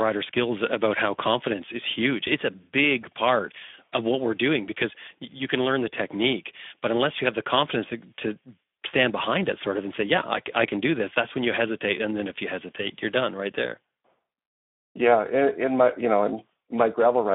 Rider Skills about how confidence is huge. It's a big part of what we're doing because you can learn the technique, but unless you have the confidence to, stand behind it sort of and say, yeah, I, I, can do this. That's when you hesitate. And then if you hesitate, you're done right there. Yeah. And, and my, you know, and my gravel riding